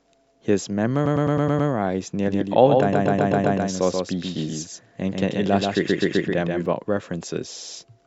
he's memorised nearly all dinosaur species and can illustrate them without references